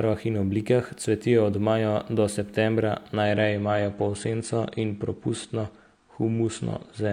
barvah in oblikah, cvetijo od maja do septembra, najraje imajo polsenco in propustno, humusno